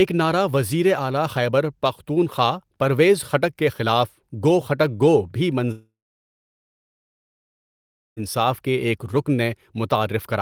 نعرہ وزیر اعلی خیبر پختونخوا پرویز خٹک کے خلاف "گو خٹک گو" بھی منظر انصاف کے ایک رکن نے متعارف